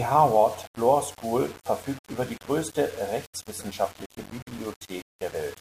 Harvard Law School verfügt über die größte rechtswissenschaftliche Bibliothek der Welt.